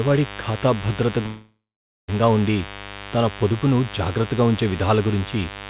పిల్లవాడి ఖాతా భద్రత భయంగా ఉండి తన పొదుపును జాగ్రత్తగా ఉంచే విధాల గురించి